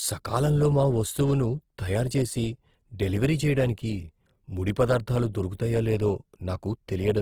సకాలంలో మా వస్తువును తయారు చేసి డెలివరీ చేయడానికి ముడి పదార్థాలు దొరుకుతాయో లేదో నాకు తెలియడం